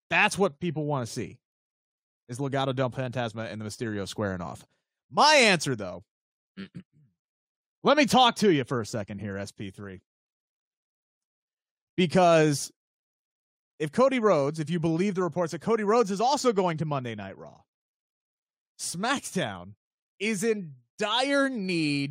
That's what people want to see is Legado del Fantasma and the Mysterio squaring off. My answer, though, let me talk to you for a second here, SP3. Because if Cody Rhodes, if you believe the reports that Cody Rhodes is also going to Monday Night Raw, SmackDown is in dire need